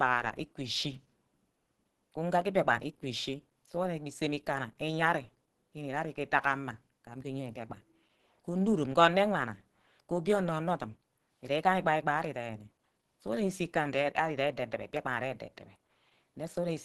ubaghara ikughi, agun ge mbiakpen ukushi sughuren irem ikanna iyeak ari, yere ire ke idai ke ari ammah ke mbiakpan onu rum nge anewana, obionor, onor odum ire gaha igbai-gbai mme ari ere-rembe sughuren ise ikanna, ari ere de-debe, mbiakpan pan arear ede-debe nne sughuren ise